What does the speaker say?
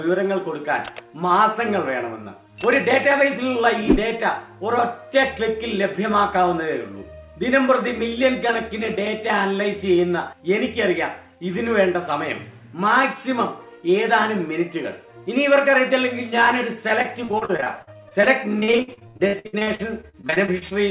വിവരങ്ങൾ കൊടുക്കാൻ മാസങ്ങൾ വേണമെന്ന് ഒരു ഡേറ്റാബേസിലുള്ള ഈ ഡേറ്റ ഒരൊറ്റ ക്ലിക്കിൽ ലഭ്യമാക്കാവുന്നതേ ഉള്ളൂ ദിനം പ്രതി മില്യൺ കണക്കിന് ഡേറ്റ അനലൈസ് ചെയ്യുന്ന എനിക്കറിയാം ഇതിനു വേണ്ട സമയം മാക്സിമം ഏതാനും മിനിറ്റുകൾ ഇനി അറിയത്തില്ലെങ്കിൽ ഞാനൊരു സെലക്ട് കോഡ് തരാം സെലക്ട് നെയിം ഡെസിഗ്നേഷൻ ബെനിഫിഷ്യറി